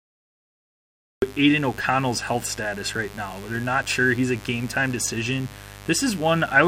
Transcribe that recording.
Aidan O'Connell's health status right now. They're not sure he's a game time decision. This is one I